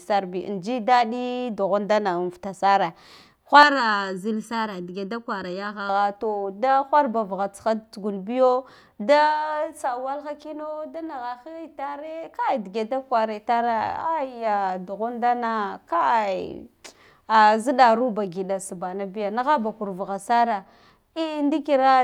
disarbi inji daɗi dughundana an fata sare whara zil sare dige da kwara yahagha to da wharba vugha tsiha tsugunbiyo da sawalha kina, da nighahe itare kai dige da kwara itara ayya dughunbana kai mtsa ahh ziɗara ba ngida sbanabiya nigha bakur vugha sare ehh ndikira